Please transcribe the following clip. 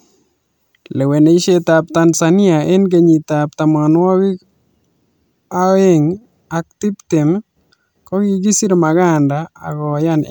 Lewenishet ab tanzania eng kenyit ab tamanwakik aweng ak tiptem ,kokikisir makanda ako yan